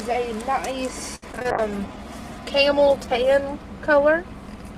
a nice um, camel tan color.